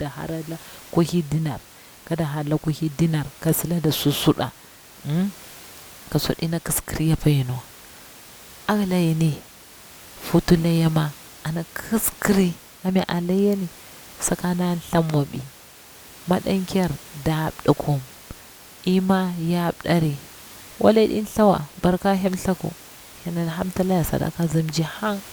hora kuthli dinar ka sila nɗa sususuɗa uhm ka swaɗi na kiskiri apa yiniwa. A hila yini futu layya mo ana kiskiri, mi a layya ni, saka nda tha mwabi, madan ker nda mdi kum, ima ya mdari, wala yadi thawa barka hyelthaku yarna wuti hamdala he sadaka zumci han